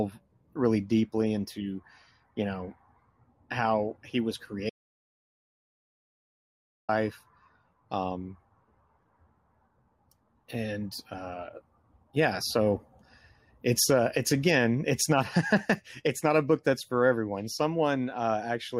really deeply into you know how he was created, life, um, and uh, yeah, so it's uh it's again it's not it's not a book that's for everyone someone uh actually